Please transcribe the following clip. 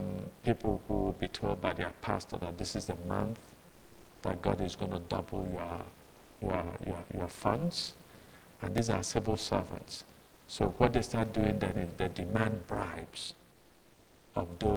people who will be told by their pastor that this is the month that God is going to double your your your your funds, and these are civil servants. So what they start doing then is they demand bribes of